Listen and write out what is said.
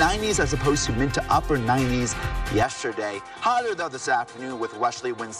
90s as opposed to mid to upper 90s yesterday. Hotter though this afternoon with westerly winds